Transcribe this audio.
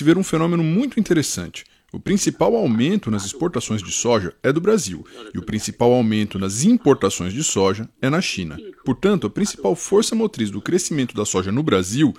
ver um fenômeno muito interessante. O principal aumento nas exportações de soja é do Brasil e o principal aumento nas importações de soja é na China. Portanto, a principal força motriz do crescimento da soja no Brasil